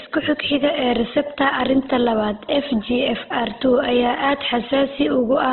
isku xigxiga ee receptor arinta labad (FGFR two) ayaa aad xasaasi ugu